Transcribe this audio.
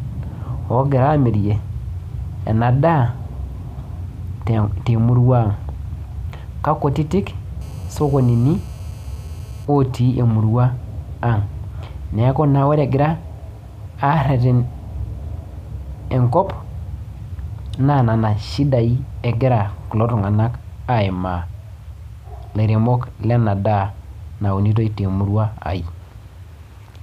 ogira amirie ena daa te temurua ang kakutitik isokonini otii emurua ang neeku naa ore egira arreten enkop naa nana shidai egira kulo tung'anak aimaa ilairemok lena daa naunitoi te murua ai.